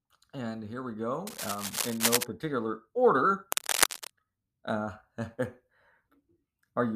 And here we go um, in no particular order. Uh, Are you